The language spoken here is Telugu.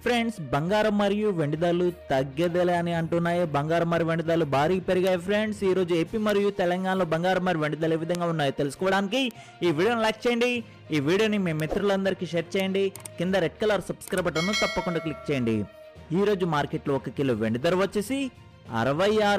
ఫ్రెండ్స్ బంగారం మరియు వెండిదలు తగ్గదలే అని అంటున్నాయి బంగారం మరియు వెండిదలు భారీ పెరిగాయి ఫ్రెండ్స్ ఈరోజు ఏపీ మరియు తెలంగాణలో బంగారం మరియు వెండిదలు ఏ విధంగా ఉన్నాయో తెలుసుకోవడానికి ఈ వీడియోని లైక్ చేయండి ఈ వీడియోని మీ మిత్రులందరికీ షేర్ చేయండి కింద రెడ్ కలర్ సబ్స్క్రైబ్ బటన్ను తప్పకుండా క్లిక్ చేయండి ఈరోజు మార్కెట్లో ఒక కిలో వెండి ధర వచ్చేసి అరవై ఆరు